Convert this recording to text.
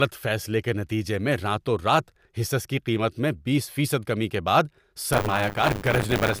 غلط فیصلے کے نتیجے میں راتوں رات حصص کی قیمت میں بیس فیصد کمی کے بعد سرمایہ کار گرجنے برسنے